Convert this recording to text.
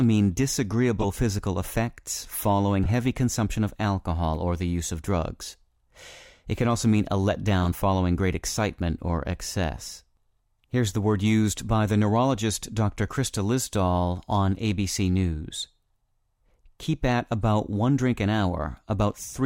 mean disagreeable physical effects following heavy consumption of alcohol or the use of drugs. It can also mean a letdown following great excitement or excess. Here's the word used by the neurologist Dr. Krista Lisdahl on ABC News keep at about one drink an hour, about three